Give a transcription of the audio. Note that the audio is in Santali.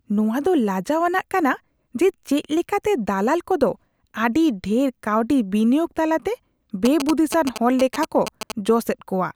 ᱱᱚᱶᱟ ᱫᱚ ᱞᱟᱡᱟᱣ ᱟᱱᱟᱜ ᱠᱟᱱᱟ ᱡᱮ ᱪᱮᱫ ᱞᱮᱠᱟ ᱛᱮ ᱫᱟᱞᱟᱞ ᱠᱚᱫᱚ ᱟᱹᱰᱤ ᱰᱷᱮᱨ ᱠᱟᱹᱣᱰᱤ ᱵᱤᱱᱤᱭᱳᱜ ᱛᱟᱞᱟᱛᱮ ᱵᱮᱼᱵᱩᱫᱤᱥᱟᱱ ᱦᱚᱲ ᱞᱮᱠᱷᱟ ᱠᱚ ᱡᱚᱥ ᱮᱫ ᱠᱚᱣᱟ ᱾